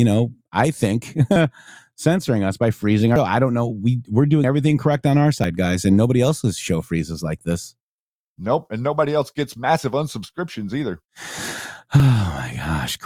know, I think censoring us by freezing our show. I don't know. We we're doing everything correct on our side, guys, and nobody else's show freezes like this. Nope, and nobody else gets massive unsubscriptions either. Oh my gosh,